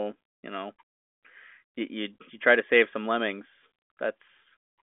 you know, you you, you try to save some lemmings. That's